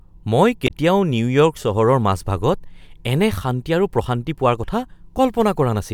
মই কেতিয়াও নিউয়ৰ্ক চহৰৰ মাজভাগত এনে শান্তি আৰু প্ৰশান্তি পোৱাৰ কথা কল্পনা কৰা